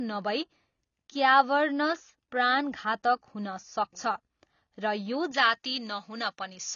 नभई क्याभर्नस प्राणघातक हुन सक्छ र यो जाती नहुन पनि